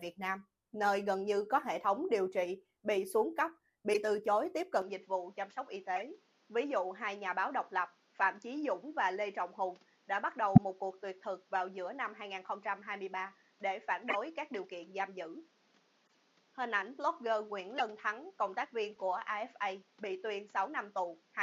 Việt Nam, nơi gần như có hệ thống điều trị, bị xuống cấp, bị từ chối tiếp cận dịch vụ chăm sóc y tế. Ví dụ hai nhà báo độc lập Phạm Chí Dũng và Lê Trọng Hùng đã bắt đầu một cuộc tuyệt thực vào giữa năm 2023 để phản đối các điều kiện giam giữ. Hình ảnh blogger Nguyễn Lân Thắng, cộng tác viên của AFA, bị tuyên 6 năm tù, 2